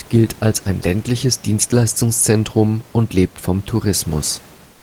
gilt als ein ländliches Dienstleistungszentrum und lebt vom Tourismus.